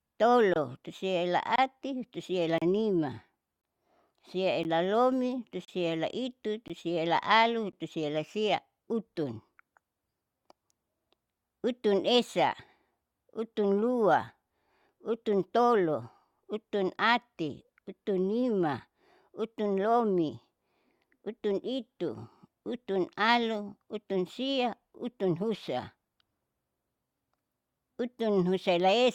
tolo, hutusiaela ati, hutusiaela nima, hutusiaela lomi, hutusiaela itu, hutusiaela alu, hutusiaela sia, utun, utun esa, utun lua, utun tolo, utun ati, utun nima, utun lomi, utun itu, utun alu, utun sia, utun husa, utunusaela